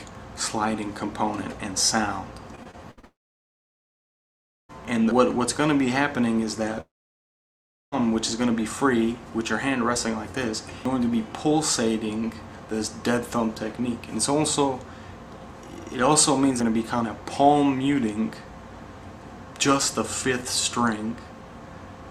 sliding component and sound. And what, what's going to be happening is that thumb, which is going to be free, which your hand resting like this, going to be pulsating this dead thumb technique. And it's also, it also means going to be kind of palm muting just the fifth string,